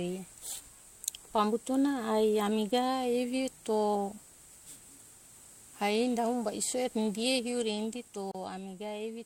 hio pambuto na ai ami ga evi eto ai enda humbae iso eto indio hiore ingito ami ga